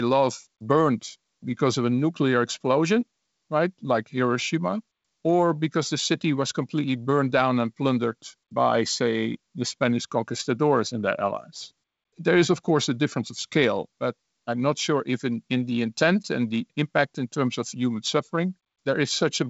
love burned because of a nuclear explosion, right? Like Hiroshima, or because the city was completely burned down and plundered by, say, the Spanish conquistadors and their allies. There is, of course, a difference of scale, but I'm not sure if in, in the intent and the impact in terms of human suffering, there is such a